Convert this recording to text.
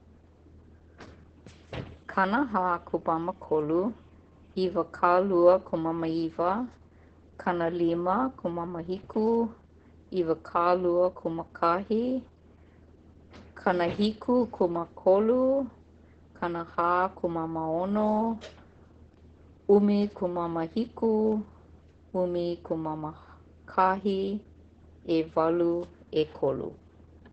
kanahākūmāmākolu, 'iwakāluakūmāmāiwa, kanalimakūmāmāhiku, 'iwakāluakūmākahi, kanahikukūmākolu, kanahākūmāmāono, 'umikūmāmāhiku, 'umikūmāmākahi, 'ewalu, 'ekolu